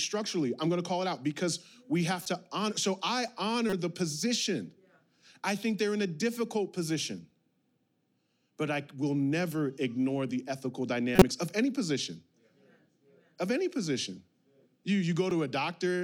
structurally, I'm going to call it out because we have to honor. So I honor the position. I think they're in a difficult position, but I will never ignore the ethical dynamics of any position. Of any position. You, you go to a doctor